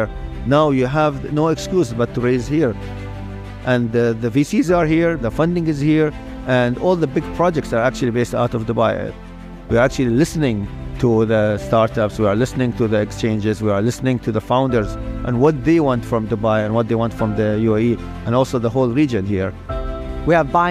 Now you have no excuse but to raise here. And uh, the VCs are here, the funding is here, and all the big projects are actually based out of Dubai. We are actually listening to the startups, we are listening to the exchanges, we are listening to the founders and what they want from Dubai and what they want from the UAE and also the whole region here. We have